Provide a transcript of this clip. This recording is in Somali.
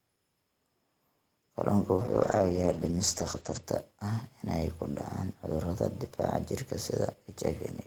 Kalluunku wuxuu caawiyaa dhimista khatarta ah inay ku dhacaan cudurrada difaaca jirka sida HIV/AIDS.